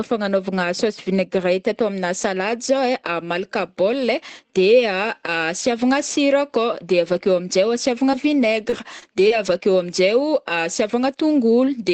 fagnanovana sauce vinaigrette atao amina salade zao ai, malaka bol ai, de asiavagna sira akô de avakeo amjai asiavagna vinaigre, de avakeo amjai ou asiavagna tongolo de